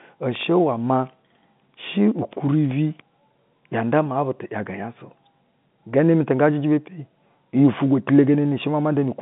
i shɛ iwɛ maa shɛ ukwuribi ya nda maa butu ‘yaga unyasa. Gana mi tɛ ngaa jɛjɛ be pe, iyi ufwugwu tilegeneni shɛ maa ma nda